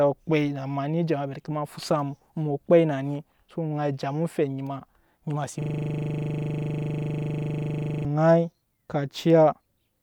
sa we okpɛi na ma eni vɛ ma fusa mu mu we onyi okpɛi na ni so ŋai ja ma omfɛt onyi ma onyi ma sen ŋai ka ciya